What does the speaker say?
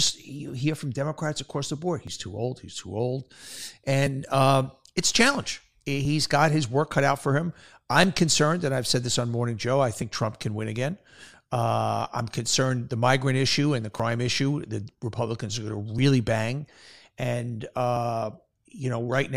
just you hear from Democrats across the board he's too old, he's too old. And uh, it's a challenge. He's got his work cut out for him. I'm concerned, and I've said this on Morning Joe, I think Trump can win again. Uh, I'm concerned the migrant issue and the crime issue, the Republicans are going to really bang. And uh, you know, right